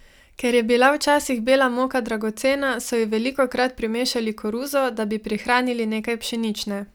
Ker je bila včasih bela moka dragocena, so ji velikokrat primešali koruzo, da bi prihranili nekaj pšenične.